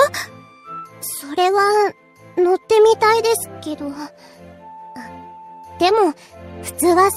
それは乗ってみたいですけどでも普通は